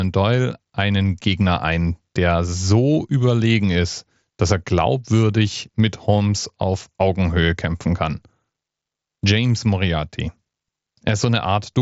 Doyle einen Gegner ein, der so überlegen ist, dass er glaubwürdig mit Holmes auf Augenhöhe kämpfen kann. James Moriarty. Er ist so eine Art